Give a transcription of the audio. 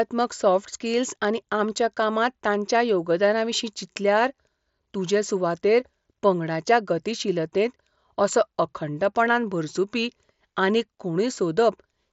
soft skills आनी आमच्या कामांत तांच्या योगदानाविशीं चिंतल्यार, तुजे सुवातेर पंगडाच्या गतीशीलतेंत असो अखंडपणान भरसुपी आनीक कोणूय सोदप